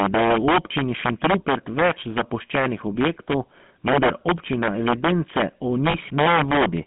da je v občini Šentrupert več zapuščenih objektov, vendar občina evidence o njih ne vodi,